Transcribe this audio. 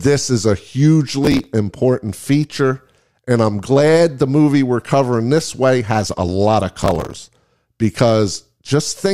this is a hugely important feature. And I'm glad the movie we're covering this way has a lot of colors because just think